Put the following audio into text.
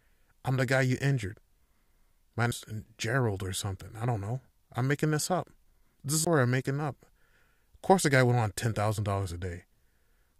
I'm the guy you injured. My name's Gerald or something. I don't know. I'm making this up. This is story I'm making up. Of course, the guy would want $10,000 a day.